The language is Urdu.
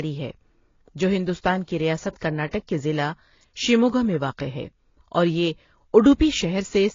ہے جو ہندوستان کی ریاست کرناٹک کے ضلع شموگا میں واقع ہے اور یہ اڈپی شہر سے